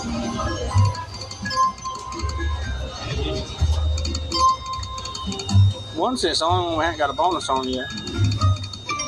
only one we haven't got a bonus on yet.